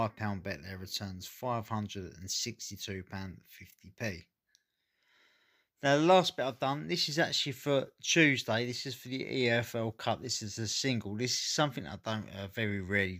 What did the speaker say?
£5 bet there returns £562.50p. Now, the last bit I've done, this is actually for Tuesday. This is for the EFL Cup. This is a single. This is something I don't uh, very rarely